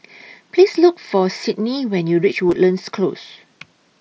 Please Look For Sydnee when YOU REACH Woodlands Close